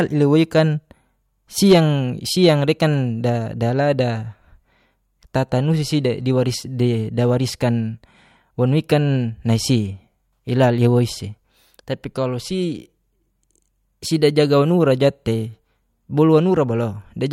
ilaweikan siang siang dekan dalada tatnusi sida dawariskan wanuikan naisi ilal liwaisi, tapi kalo sidajaga wanurajat'e dajaga